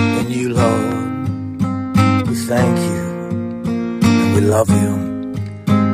in you, Lord. We thank you and we love you.